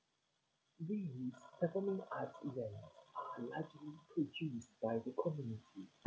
These performing arts events are largely produced by the community.